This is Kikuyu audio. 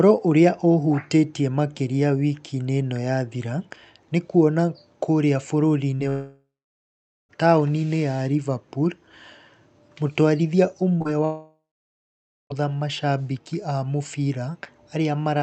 ũrĩa ũhutĩtie makĩria wiki-inĩ ĩno yathira nĩ kuona kũrĩa bũrũri-inĩ taũni-inĩ ya Liverpool mũtwarithia ũmwe macambĩki a mũbira, arĩa